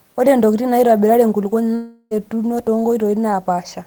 Ore ntokitin naitobirare enkulukuoni keretuno toonkoitoi naapasha.